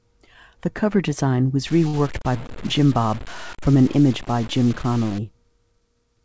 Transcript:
The cover design was re-worked by Jim Bob from an image by Jim Connolly.